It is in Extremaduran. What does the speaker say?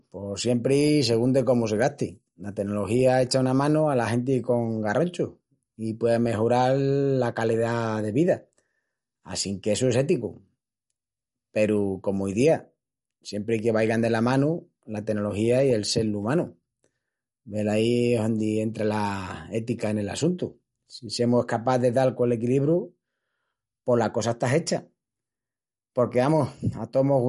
pos siempri i sigún de cómu se gasti, la tenologia echa una manu ala genti con garronchus,i puei amejoral la calidá de vida, assinqu essu es éticu. Peru, comu izía, siempri que vaigan dela manu la tenología i el sel umanu. Velaí es ondi entra la ética nel assuntu. Si semus escapás de dal col equilibru pos la cosa está hecha. Porque, amus, a tós mos